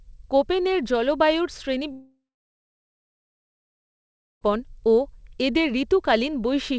কোপেনের জলবায়ুর শ্রেণিবিভাগের ও এদের ঋতুকালীন বৈশিষ্ট্য।